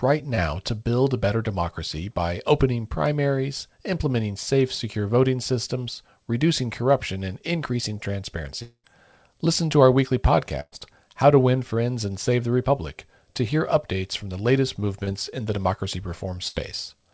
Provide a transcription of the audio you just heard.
right now to build a better democracy by opening primaries, implementing safe, secure voting systems, reducing corruption, and increasing transparency. Listen to our weekly podcast, How to Win Friends and Save the Republic, to hear updates from the latest movements in the democracy reform space.